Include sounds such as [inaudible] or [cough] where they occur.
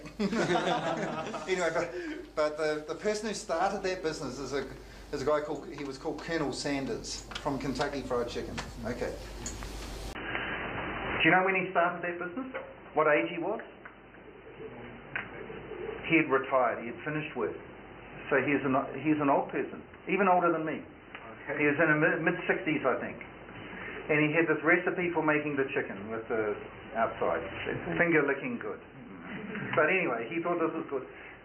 [laughs] anyway, but, but the, the person who started that business is a is a guy called he was called Colonel Sanders from Kentucky Fried Chicken. Okay. Do you know when he started that business? What age he was? He had retired. He had finished work. So he's an he's an old person even older than me. Okay. He was in the mid 60s, I think. And he had this recipe for making the chicken with the outside, finger licking good. But anyway, he thought this was good.